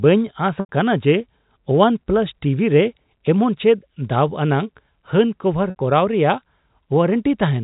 ᱵᱟᱹᱧ ᱟᱸᱥ ᱟᱠᱟᱱᱟ ᱡᱮ ᱳᱣᱟᱱ ᱯᱞᱟᱥ ᱴᱤᱵᱷᱤ ᱨᱮ ᱮᱢᱚᱱ ᱪᱮᱫ ᱫᱟᱹᱵᱽ ᱟᱱᱟᱜ ᱦᱟᱹᱱ ᱠᱚᱵᱷᱟᱨ ᱠᱚᱨᱟᱣ ᱨᱮᱭᱟᱜ ᱳᱣᱟᱨᱮᱱᱴᱤ ᱛᱟᱦᱮᱱᱟ